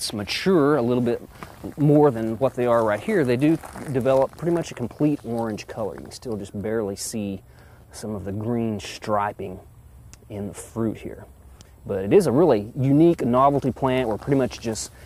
mature a little bit more than what they are right here, they do develop pretty much a complete orange color. You can still just barely see some of the green striping in the fruit here. But it is a really unique novelty plant. We're pretty much just